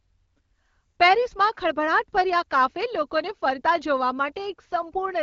પેરિસમાં ખળભળાટભર્યા કાફે લોકોને ફરતા જોવા માટે એક સંપૂર્ણ